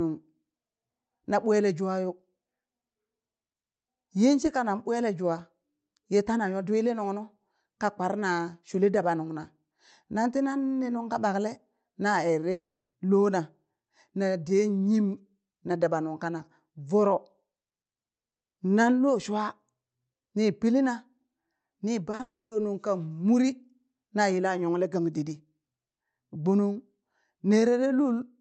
nung na ɓwele jwa yo yinshika nan bwele jwa ye tana nyo ɗwili nung nu ka kparna shule daba nungna nan tinan ne nungka ɓakle na ere lona na de yim na daba nungka nak voro nan lo shwa ni pilina ni bana nungka muri na yila yongle gang ditdi gbunung, nerere lul